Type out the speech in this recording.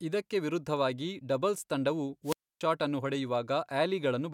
ಇದಕ್ಕೆ ವಿರುದ್ಧವಾಗಿ, ಡಬಲ್ಸ್ ತಂಡವು ಶಾಟ್ ಅನ್ನು ಹೊಡೆಯುವಾಗ, ಆ್ಯಲಿಗಳನ್ನು